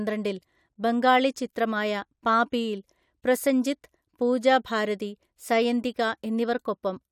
ബംഗാളി ചിത്രമായ 'പാപി'യിൽ പ്രൊസഞ്ജിത്, പൂജ ഭാരതി, സയന്തിക എന്നിവർക്കൊപ്പം